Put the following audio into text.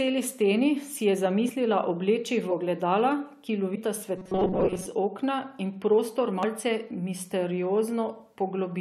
celi steni si je zamislila obleči v ogledala, ki lovita svetlobo iz okna in prostor malce misteriozno poglobita.